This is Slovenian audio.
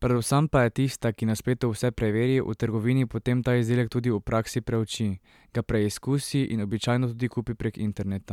Predvsem pa je tista, ki na spletu vse preveri, v trgovini potem ta izdelek tudi v praksi preuči, ga preizkusi in običajno tudi kupi prek interneta.